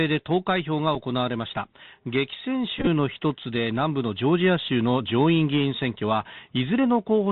で投開票が行われました。激戦州の一つで南部のジョージア州の上院議員選挙はいずれの候補